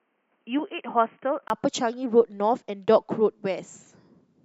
U Eight Hostel Upper Changi Road North and Dock Road West